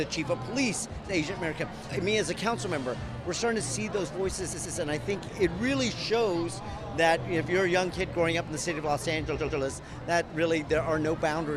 chief of police, Asian American. Me as a council member, we're starting to see those voices, and I think it really shows that if you're a young kid growing up in the city of Los Angeles, that really there are no boundaries